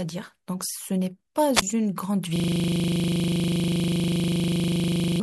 Agadir, donc ce n'est pas une grande ville